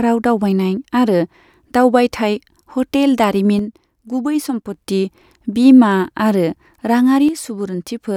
दावबायनाय आरो दावबायथाय, ह'टेल दारिमिन, गुबै सम्पथि, बीमा आरो राङारि सुबुरुन्थिफोर